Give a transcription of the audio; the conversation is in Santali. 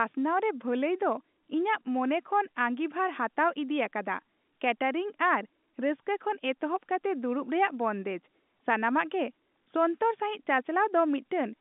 ᱯᱟᱥᱱᱟᱣ ᱨᱮ ᱵᱷᱟᱹᱞᱟᱹᱭ ᱫᱚ ᱤᱧᱟᱹᱜ ᱢᱚᱱᱮ ᱠᱷᱚᱱ ᱟᱺᱜᱤᱵᱷᱟᱨ ᱦᱟᱛᱟᱣ ᱤᱫᱤ ᱟᱠᱟᱫᱟ ᱠᱮᱹᱴᱟᱨᱤᱝ ᱟᱨ ᱨᱟᱹᱥᱠᱟᱹ ᱠᱷᱚᱱ ᱮᱛᱚᱦᱚᱵ ᱠᱟᱛᱮ ᱫᱩᱲᱩᱵ ᱨᱮᱭᱟᱜ ᱵᱚᱱᱫᱮᱡ ; ᱥᱟᱱᱟᱢᱟᱜ ᱜᱮ ᱥᱚᱱᱛᱚᱨ ᱥᱟᱹᱦᱤᱡ ᱪᱟᱪᱟᱞᱟᱣ ᱫᱚ ᱢᱤᱫᱴᱟᱝ